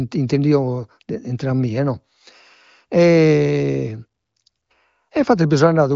intendio intro a mie no, e infattis bi so andadu